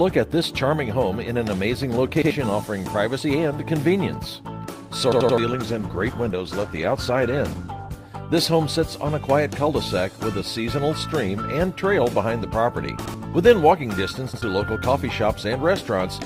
look at this charming home in an amazing location offering privacy and convenience. Soaring ceilings and great windows let the outside in. This home sits on a quiet cul-de-sac with a seasonal stream and trail behind the property. Within walking distance to local coffee shops and restaurants,